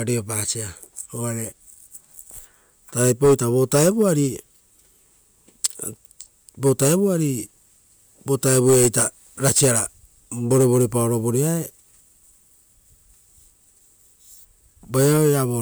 reopasa. Uvare taraipau ita vo vutao ari vovutaoiaita rasiara vorevorepaoro vorea voeao oea vo